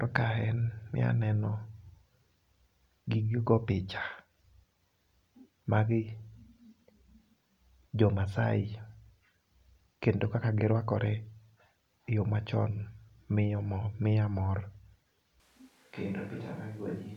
ka en ni aneno picha. Magi jomasaai kendo kaka girwakore e yoo machon miyo mo miya mor kendo picha ma gigo jii